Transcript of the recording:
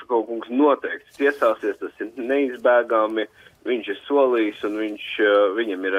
Ušakovs noteikti tiesāsies, tas ir neizbēgami. Viņš ir solījis, un viņš, eh, viņam ir